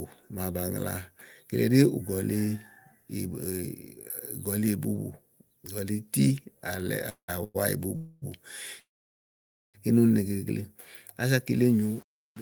màa bàa ŋla kile ɖí ùgɔ̀lí, Úgòli íbubù ùgɔ̀ li tí àwa íbubù. Kíni úni ne gegle ása kile nyo be zi abánià,